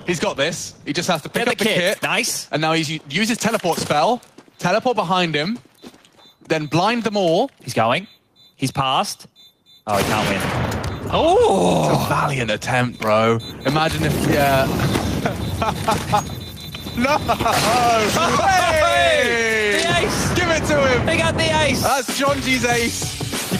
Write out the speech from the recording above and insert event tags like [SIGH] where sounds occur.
He's got this. He just has to pick Get up the kit. the kit. Nice. And now he's use his teleport spell. Teleport behind him. Then blind them all. He's going. He's passed. Oh, he can't win. Oh! It's a oh. valiant attempt, bro. Imagine if, yeah. [LAUGHS] no! hey! The ace! Give it to him! He got the ace! That's Jonji's ace. You